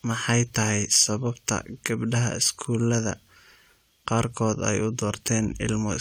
Maxay tahay sababta gabdhaha iskuullada qaarkood ay u doorteen ilmo